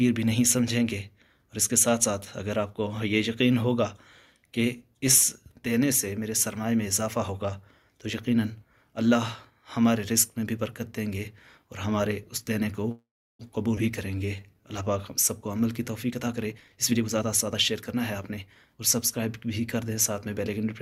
بھی نہیں سمجھیں گے اور اس کے ساتھ ساتھ اگر آپ کو یہ یقین ہوگا کہ اس دینے سے میرے سرمایہ میں اضافہ ہوگا تو یقیناً اللہ ہمارے رزق میں بھی برکت دیں گے اور ہمارے اس دینے کو قبول بھی کریں گے اللہ پاک سب کو عمل کی توفیق عطا کرے اس ویڈیو کو زیادہ سے زیادہ شیئر کرنا ہے آپ نے اور سبسکرائب بھی کر دیں ساتھ میں بیل بیلیکنٹ